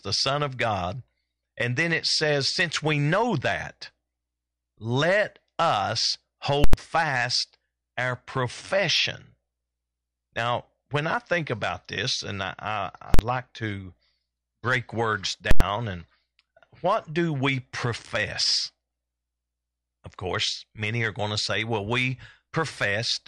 the Son of God. And then it says, since we know that, let us hold fast our profession. Now, when I think about this, and I, I, I like to break words down, and what do we profess? Of course, many are going to say, well, we profess to